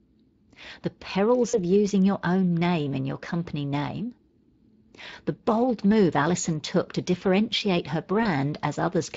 the perils of using your own name in your company name, the bold move Alison took to differentiate her brand as others